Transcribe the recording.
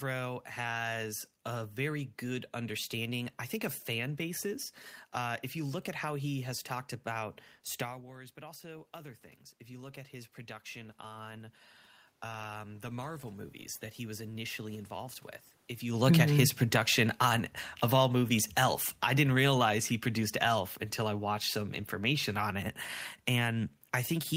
Favreau has a very good understanding, I think, of fan bases. Uh, if you look at how he has talked about Star Wars, but also other things, if you look at his production on um, the Marvel movies that he was initially involved with. If you look mm-hmm. at his production on, of all movies, Elf, I didn't realize he produced Elf until I watched some information on it. And I think he has